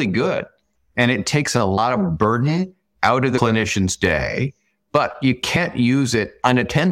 good. And it takes a lot of burden out of the clinician's day, but you can't use it unattended